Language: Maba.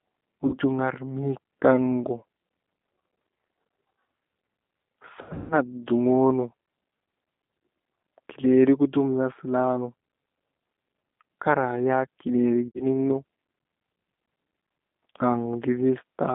wunjuŋar mii kaŋgu, sannat duŋoonu, kileerigu dum naslaanu, karaa yak kileerik giniŋnu, kaŋ ndidistan.